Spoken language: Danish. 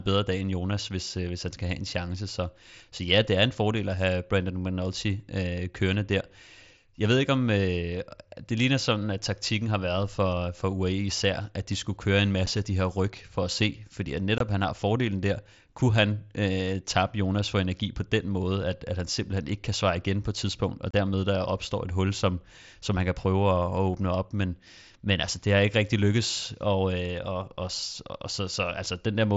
bedre dag end Jonas, hvis, øh, hvis han skal have en chance. Så, så ja, det er en fordel at have Brandon McNulty øh, kørende der. Jeg ved ikke om, øh, det ligner sådan, at taktikken har været for, for UAE især, at de skulle køre en masse af de her ryg for at se, fordi at netop han har fordelen der, kunne han øh, tabe Jonas for energi på den måde, at, at han simpelthen ikke kan svare igen på et tidspunkt, og dermed der opstår et hul, som, som han kan prøve at, at åbne op, men, men altså, det har ikke rigtig lykkes, og, øh, og, og, og så, så altså, den der måde,